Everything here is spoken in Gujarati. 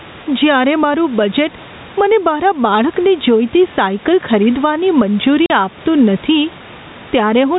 જ્યારે મારું બજેટ મને મારા બાળકને જોઈતી સાયકલ ખરીદવાની મંજૂરી આપતું નથી, ત્યારે